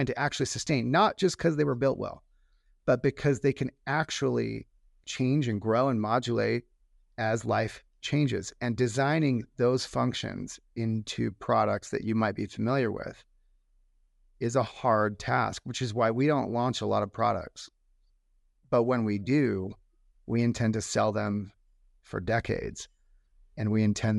to actually sustain, not just because they were built well, but because they can actually change and grow and modulate as life changes. And designing those functions into products that you might be familiar with is a hard task, which is why we don't launch a lot of products. But when we do, we intend to sell them for decades and we intend